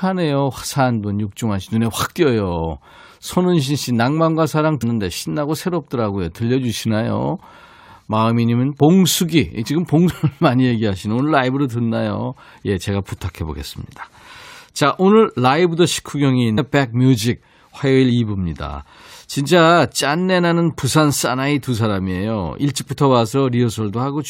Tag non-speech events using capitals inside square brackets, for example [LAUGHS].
화사한 분 육중한 씨 눈에 확 띄어요. 손은신 씨 낭만과 사랑 들어봤는데 신나고 새롭더라고요. 들려주시나요? 마음이님은 봉숙이 지금 봉숙이들 [LAUGHS] 많이 얘기하시는 오늘 라이브로 듣나요? 예, 제가 부탁해 보겠습니다. 자, 오늘 라이브 더 식후경이 있는 백뮤직 화요일 2부입니다. 진짜 짠내 나는 부산 사나이 두 사람이에요. 일찍부터 와서 리허설도 하고